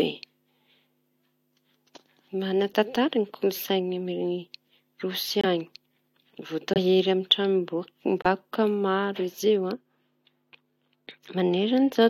manatantara ny kolon-tsaina rosiany voatahiry amy trañom-boky trañom-boky maro izy manerana izao